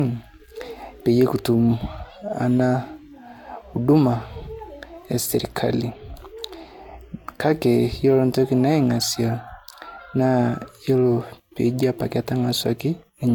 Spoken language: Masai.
peye kutum ana huduma esirkali, kake yuolo ntoki naing'asia naa yuolo peeji apake etang'asuaki ninye